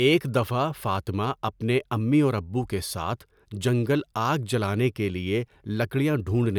ایک دفعہ فاطمہ اپنے امی اور ابو کےساتھ جنگل آگ جلانے کے لئے لکڑیاں ڈھونڈنے